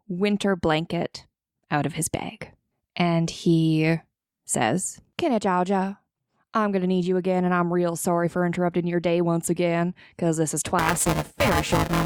winter blanket out of his bag and he says, Kinajaja, I'm going to need you again, and I'm real sorry for interrupting your day once again, because this is twice in a very short amount